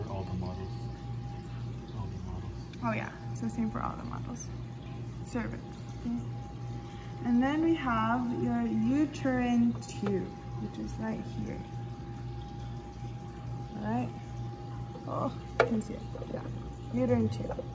all the models. All the models. Oh yeah, it's the same for all the models. Servants. Okay. And then we have your uterine tube, which is right here. All right? Oh, you can see it. Yeah. Uterine tube.